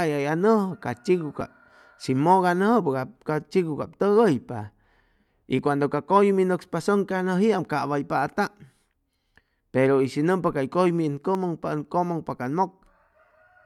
wayay anʉjʉ ca chicu cap shi mʉk anʉjʉ pues cap ca chiku cap tʉgʉypa y cuando ca cʉyumi nʉcspa sʉŋquejanʉjiam cap way pataam pero ishi nʉmpa cay cʉyumi ʉn cʉmʉŋpa ʉn cʉmʉŋpa can mʉk